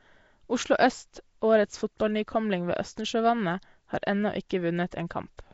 Oslo Øst - årets fotballnykomling ved Østensjøvannet - har ennå ikke vunnet en kamp.